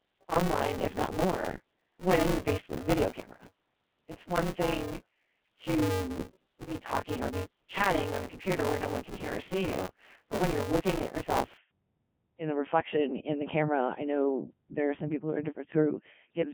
online, if not more, when in the faced with a video camera. It's one thing to be talking or be chatting on a computer where no one can hear or see you. But when you're looking at yourself in the reflection in the camera, I know there are some people who are introverts who get